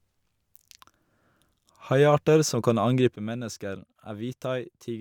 Haiarter som kan angripe mennesker er hvithai,